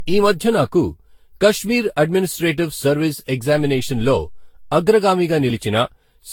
ఈమధ్య నాకు Kashmir administrative service examination లో అగ్రగామిగా నిలచిన